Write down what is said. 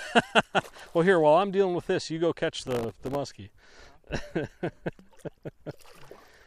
well, here, while I'm dealing with this, you go catch the, the muskie.